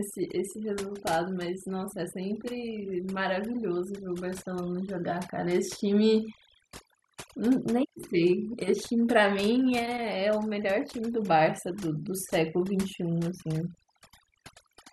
esse esse resultado, mas nossa, é sempre maravilhoso ver o Barcelona jogar, cara. Esse time, hum, nem sei. Esse time pra mim é, é o melhor time do Barça do, do século vinte e um, assim.